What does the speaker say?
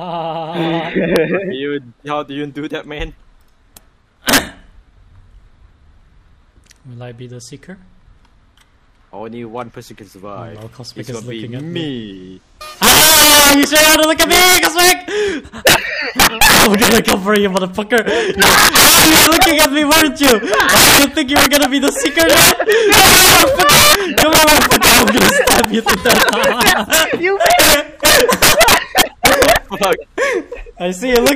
Ah. you, how do you do that, man? Will I be the seeker? Only one person can survive. Oh, no, Cosmic it's is looking at me. Ah! You sure you want to look at me, Cosmic? I'm gonna come for you, motherfucker. You were, ah, you were looking at me, weren't you? Ah, you think you were gonna be the secret man? No. Come here, motherfucker! Come here, motherfucker! I'm gonna stab you to death. you look. I see you